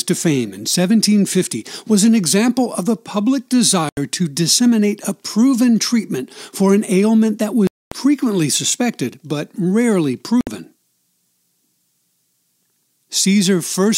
to fame in 1750 was an example of a public desire to disseminate a proven treatment for an ailment that was frequently suspected but rarely proven. Caesar first